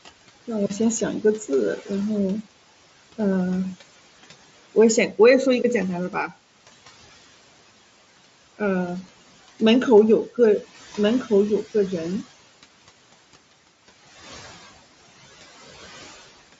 让我先想一个字，然后，嗯、呃我也想，我也说一个简单的吧。呃，门口有个门口有个人，